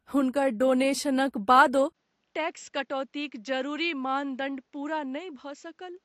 हुनकर डोनेशनक बादो टैक्स कटौतीक जरूरी मानदंड पूरा नहि भऽ सकल।